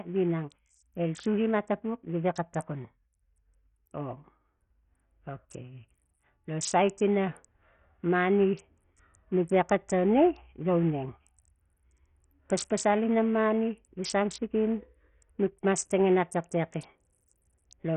inang e sugim ata pux gi vexa tokon o okei lo sait ina mani nuk vexa toni ga uneng paspasal ina mani gi sang sugim nuk mas tengana taxtex lo